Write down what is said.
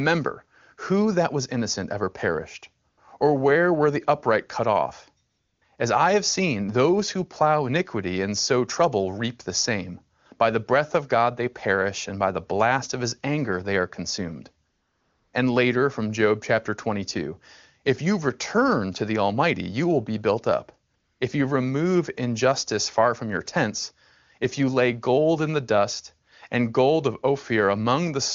Remember, who that was innocent ever perished? Or where were the upright cut off? As I have seen, those who plow iniquity and sow trouble reap the same. By the breath of God they perish, and by the blast of his anger they are consumed. And later from Job chapter 22 If you return to the Almighty, you will be built up. If you remove injustice far from your tents, if you lay gold in the dust and gold of Ophir among the